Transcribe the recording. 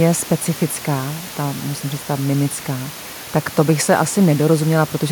je specifická, ta, musím říct, ta mimická. Tak to bych se asi nedorozuměla, protože